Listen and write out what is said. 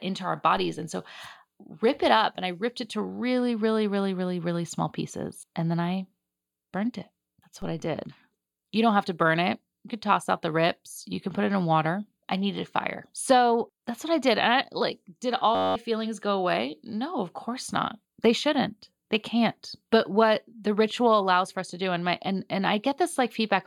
into our bodies. And so, rip it up. And I ripped it to really, really, really, really, really small pieces. And then I burnt it. That's what I did. You don't have to burn it. You could toss out the rips. You can put it in water. I needed fire. So that's what I did. And I, like, did all feelings go away? No, of course not. They shouldn't. They can't. But what the ritual allows for us to do, and my and and I get this like feedback